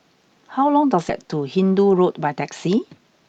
how long does get to Hindoo Road by taxi